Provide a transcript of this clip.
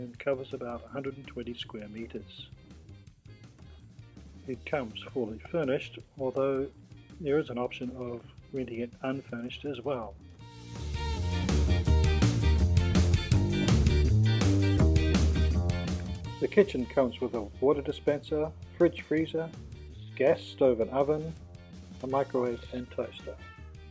and covers about 120 square metres. It comes fully furnished, although there is an option of renting it unfurnished as well. The kitchen comes with a water dispenser, fridge freezer, gas stove and oven, a microwave and toaster.